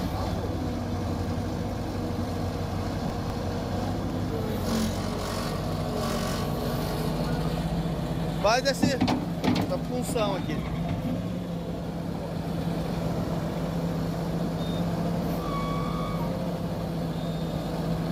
faz esse, essa função aqui.